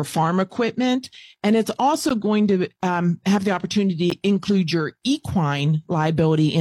farm equipment, and it's also going to um, have the opportunity to include your equine liability in